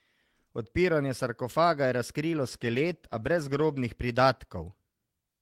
Odpiranje sarkofaga je razkrilo skelet, a brez grobnih pridatkov.